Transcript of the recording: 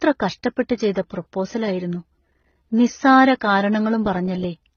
കഷ്ടപ്പെട്ട് ചെയ്ത പ്രൊപ്പോസൽ ആയിരുന്നു; നിസ്സാര കാരണങ്ങളും പറഞ്ഞല്ലേ